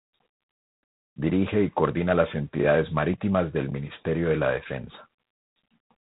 Dirige y coordina las entidades marítimas del Ministerio de la Defensa.